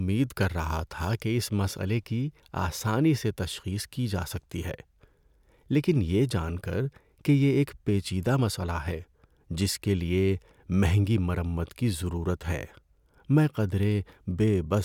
امید کر رہا تھا کہ اس مسئلے کی آسانی سے تشخیص کی جا سکتی ہے، لیکن یہ جان کر کہ یہ ایک پیچیدہ مسئلہ ہے جس کے لیے مہنگی مرمت کی ضرورت ہے، میں قدرے بے بس